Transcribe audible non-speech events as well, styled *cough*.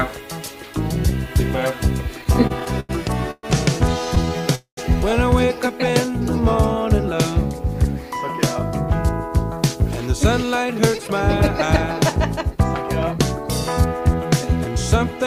big mouth. when I wake up in the morning, love. Suck it up. And the sunlight hurts my eyes. *laughs* Suck it up. And something